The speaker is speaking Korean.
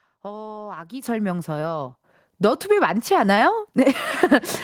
어, 아기 설명서요. 너튜브에 많지 않아요? 네.